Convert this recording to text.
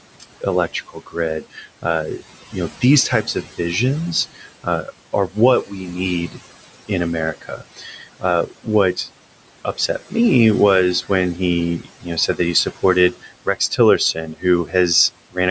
electrical grid. Uh, you know these types of visions uh, are what we need in America. Uh, what upset me was when he you know said that he supported Rex Tillerson, who has ran